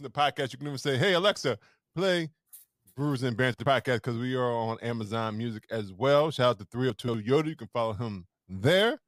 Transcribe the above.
to podcasts. You can even say, "Hey Alexa, play Brews and Banter podcast" because we are on Amazon Music as well. Shout out to three hundred oh two Yoda. You can follow him there